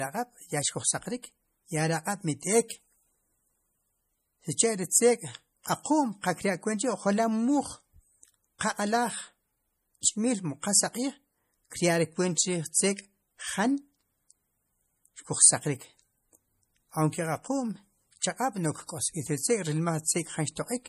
ri aq'ab' ya xkujsaqrik ya ri aq'ab' mit'eek sicha' ri tzeek aqum qa kirya' kuent chi' ojala muuj qa q'alaj ch'mil mu qan saq'iij krya' ri kuent chriij tzeek' jan xkoj saqrik aunke aqum chaq'ab' nuj kk'osk'it ri tzeek' rilmaj ri tzeek' jan xtoq'ik